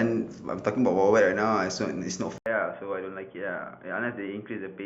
then I'm talking about wild wild wet and now I so it's not fair ah so I don't like it ah ya unless they increase the pay